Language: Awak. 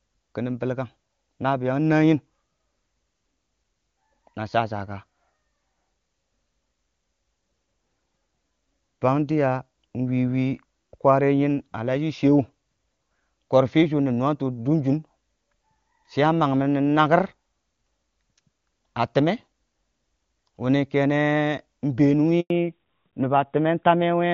kiɪnɪ bilkang nabiyang ya yɪn na shashaka? fang dɪya ingwiwi kwaren yɪn ngallashi shewu kɔrti nɪ nwətɔ dunshin shɪ mangam nakɪr a tumme wini kengge iɪng bɛɛn wɪɪn yamba a timmen tammɛ wɛ